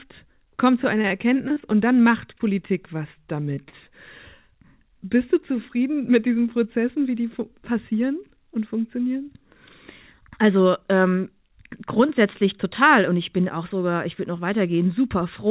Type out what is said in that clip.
kommt zu einer Erkenntnis und dann macht Politik was damit. Bist du zufrieden mit diesen Prozessen, wie die passieren und funktionieren? Also ähm, grundsätzlich total und ich bin auch sogar, ich würde noch weitergehen, super froh,